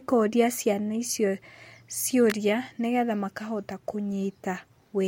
ĩkoria ciana icio ciũria nĩgetha makahota kũnyita